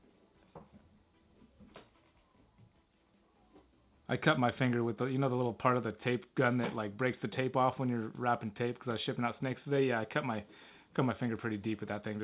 I cut my finger with the, you know, the little part of the tape gun that like breaks the tape off when you're wrapping tape because I was shipping out snakes today. Yeah, I cut my, cut my finger pretty deep with that thing